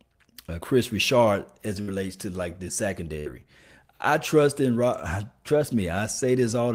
uh, Kris Richard as it relates to like the secondary. I trust in Rod. Trust me, I say this all